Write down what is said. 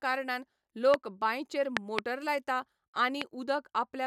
कारणान लोक बांयचेर मोटर लायता आनी उदक आपल्या